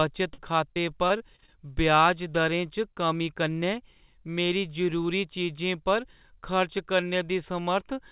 बचत खाते पर ब्याज दरें च कमी कन्नै मेरी जरूरी चीजें पर खर्च करने दी समर्थ